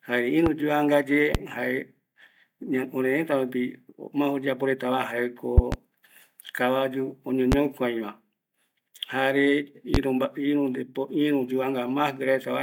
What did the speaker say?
jare ɨru yuvanga ye jae ña orereta rupi mas oyapo retava jaeko kavayu oñoñokuaiva jare ïru yuvanga mas guiraretava